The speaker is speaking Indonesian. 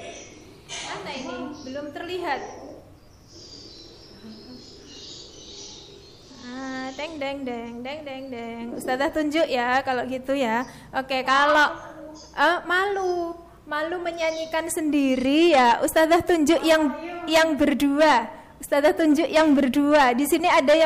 Mana ini? belum terlihat ah, deng deng deng deng deng deng Ustazah tunjuk ya kalau gitu ya oke kalau uh, malu malu menyanyikan sendiri ya Ustazah tunjuk yang yang berdua Ustazah tunjuk yang berdua. Di sini ada